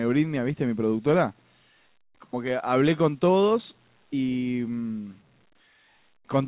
Euridnia, ¿viste? Mi productora. Como que hablé con todos y mm, con